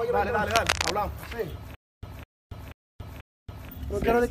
dale, dale, dale, hablamos. Sí. No quiero sí. de